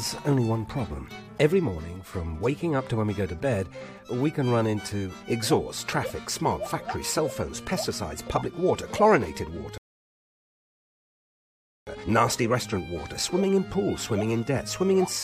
only one problem. Every morning, from waking up to when we go to bed, we can run into exhaust, traffic, smog, factories, cell phones, pesticides, public water, chlorinated water, nasty restaurant water, swimming in pools, swimming in debt, swimming in